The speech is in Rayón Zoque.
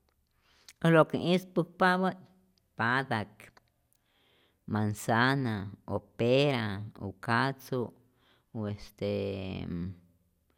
Äj lo que ispäkpapät patäk, manzana o pera o katzu o est